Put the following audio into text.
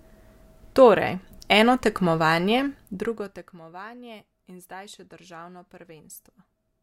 Torej, eno tekmovanje, drugo tekmovanje in zdaj še državno prvenstvo.